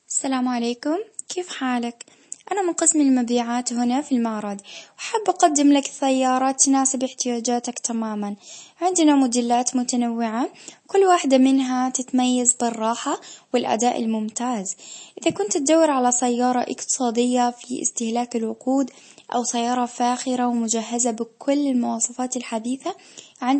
السلام عليكم كيف حالك? انا من قسم المبيعات هنا في المعرض. حاب اقدم لك سيارة تناسب احتياجاتك تماما عندنا موديلات متنوعة كل واحدة منها تتميز بالراحة والاداء الممتاز. اذا كنت تدور على سيارة اقتصادية في استهلاك الوقود او سيارة فاخرة ومجهزة بكل المواصفات الحديثة